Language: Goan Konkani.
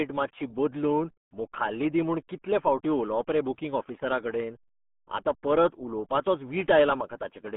मात्शी बदलून मुखाल्ली दी म्हूण कितले फावटीं उलोवप रे बुकिंग ऑफिसराकडेन? आतां परत उलोवपाचोच वीट आयला म्हाका ताचेकडेन.